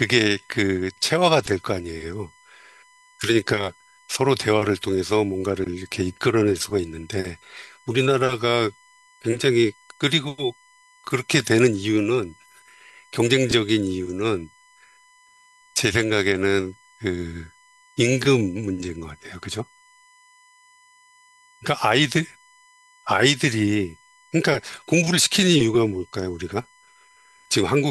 그게 그 체화가 될 거 아니에요. 그러니까 서로 대화를 통해서 뭔가를 이렇게 이끌어낼 수가 있는데, 우리나라가 굉장히, 그리고 그렇게 되는 이유는, 경쟁적인 이유는, 제 생각에는 그 임금 문제인 것 같아요. 그죠? 그러니까 아이들, 아이들이, 그러니까 공부를 시키는 이유가 뭘까요, 우리가? 지금